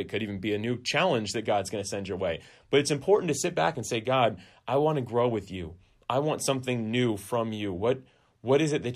It could even be a new challenge that God's going to send your way. But it's important to sit back and say, God, I want to grow with you. I want something new from you. What what is it that